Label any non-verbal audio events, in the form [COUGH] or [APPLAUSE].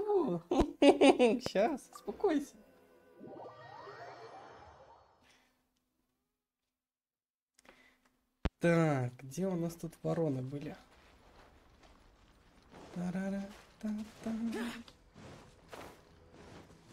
чего? Сейчас, [LAUGHS] успокойся. Так, где у нас тут вороны были? Тарара, та та